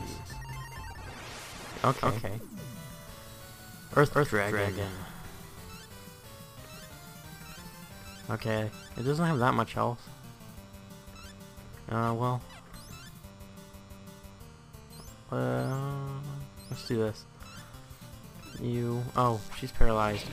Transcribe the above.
please. okay. Earth Dragon. Okay, it doesn't have that much health. Uh, well. Uh, let's do this. You... Oh, she's paralyzed.